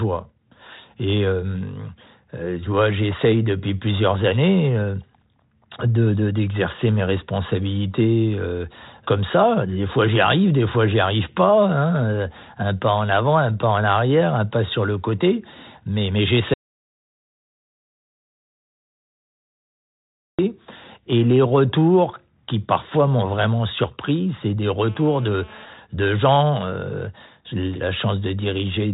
joie. Et euh, euh, tu vois, j'essaye depuis plusieurs années de d'exercer mes responsabilités comme ça. Des fois j'y arrive, des fois j'y arrive pas. Hein, un pas en avant, un pas en arrière, un pas sur le côté. Mais mais j'essaye et les retours qui parfois m'ont vraiment surpris, c'est des retours de, de gens. Euh, la chance de diriger